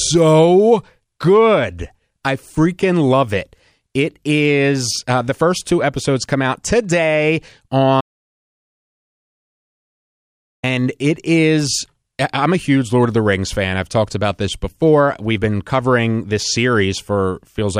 so good. I freaking love it. It is uh, the first two episodes come out today on and it is. I'm a huge Lord of the Rings fan. I've talked about this before. We've been covering this series for feels